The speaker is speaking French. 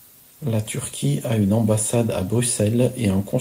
La Turquie a une ambassade à Bruxelles et un